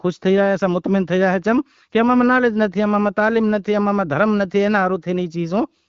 پوری رات